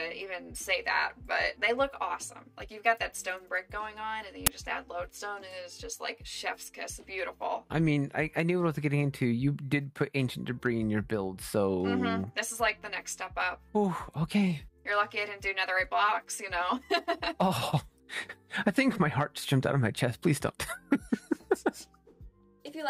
even say that, but they look awesome. Like you've got that stone brick going on and then you just add lodestone and it's just like chef's kiss beautiful. I mean, I, I knew what I was getting into. You did put ancient debris in your build, so. Mm -hmm. This is like the next step up. Oh, okay. You're lucky I didn't do netherite blocks, you know? oh, I think my heart's jumped out of my chest. Please don't. if you